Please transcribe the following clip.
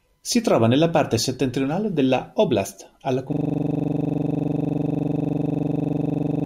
Si trova nella parte settentrionale della "oblast"', alla